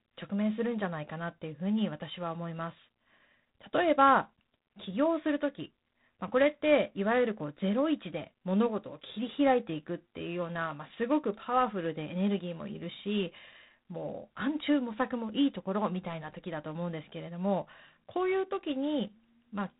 直面するんじゃないかなっていうふうに私は思います。例えば、起業するとき、まあ、これっていわゆるこう01で物事を切り開いていくっていうような、まあ、すごくパワフルでエネルギーもいるし、もう暗中模索もいいところみたいな時だと思うんですけれども、こういう時に、まあ、